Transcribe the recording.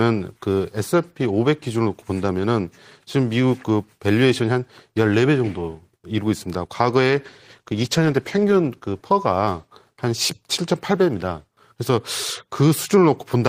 때는 그 S&P 500 기준을 놓고 본다면은 지금 미국 그 밸류에이션이 한 14배 정도 이루고 있습니다. 과거에 그 2000년대 평균 그 퍼가 한 17.8배입니다. 그래서 그 수준을 놓고